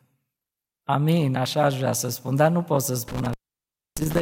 Amin, așa aș vrea să spun, dar nu pot să spun